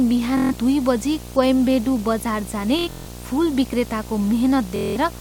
बिहान दुई बजी कोयम्बेडू बजार जाने फुल विक्रेताको मेहनत देखेर